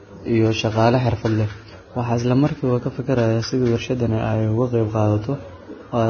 iyo shaqaale xirfad leh. Waxaan isla markiiba ka fakarayaa sidii warshadani ay uga qayb